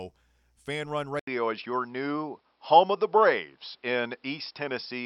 Fanrun Radio is your new home of the Braves in East Tennessee.